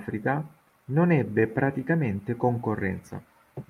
Africa" non ebbe praticamente concorrenza.